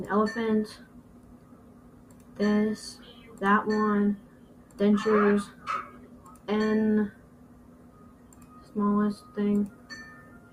An elephant. This. That one. Dentures. N, smallest thing,